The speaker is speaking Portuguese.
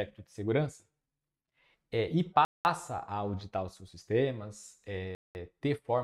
de segurança é, e passa a auditar os seus sistemas, é, ter formas